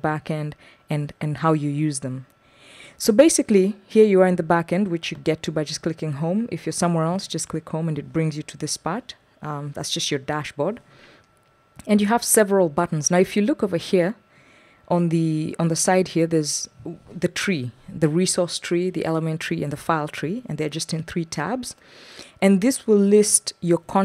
back end and, and how you use them. So basically, here you are in the back end, which you get to by just clicking home. If you're somewhere else, just click home and it brings you to this part. Um, that's just your dashboard. And you have several buttons. Now, if you look over here, on the on the side here, there's the tree, the resource tree, the element tree, and the file tree, and they're just in three tabs. And this will list your